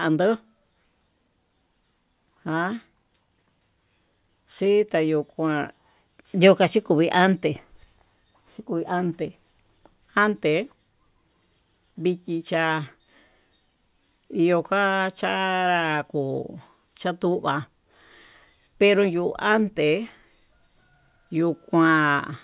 ján, xhitayuu kuan yo'o ka'a xhitayo anté chikui ante ante'e viki cha'a iho kua cha'a ko'o chato há pero yuu ante, yuu kuan